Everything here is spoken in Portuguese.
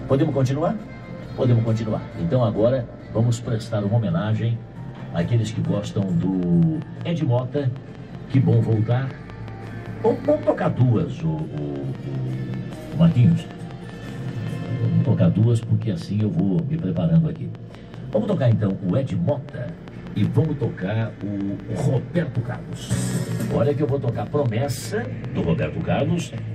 Podemos continuar? Podemos continuar. Então agora vamos prestar uma homenagem àqueles que gostam do Ed Mota, que bom voltar. vamos tocar duas, o, o, o Marquinhos. Vamos tocar duas porque assim eu vou me preparando aqui. Vamos tocar então o Ed Mota e vamos tocar o Roberto Carlos. Olha que eu vou tocar Promessa, do Roberto Carlos,